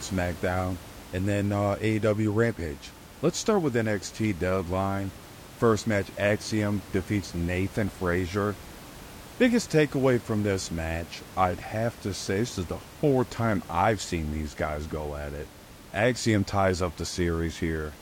SmackDown and then uh, AEW Rampage. Let's start with NXT deadline. First match, Axiom defeats Nathan Frazer. Biggest takeaway from this match, I'd have to say, this is the fourth time I've seen these guys go at it. Axiom ties up the series here,